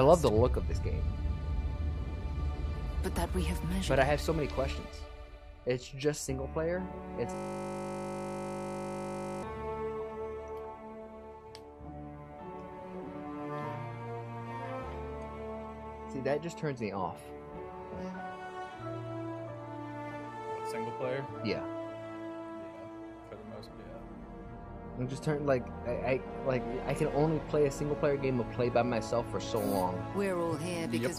love the look of this game. But that we have measured. But I have so many questions. It's just single player. It's See, that just turns me off. Single player? Yeah. for the most part. I'm just turned like I, I, like I can only play a single player game of play by myself for so long. We're all here because